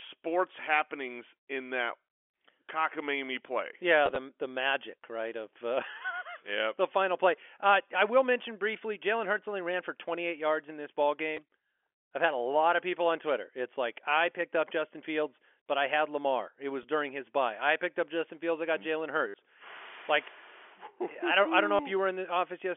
sports happenings in that cockamamie play. Yeah, the the magic, right? Of uh, yep. the final play. Uh, I will mention briefly, Jalen Hurts only ran for 28 yards in this ball game. I've had a lot of people on Twitter. It's like I picked up Justin Fields, but I had Lamar. It was during his buy. I picked up Justin Fields. I got mm. Jalen Hurts. Like I don't I don't know if you were in the office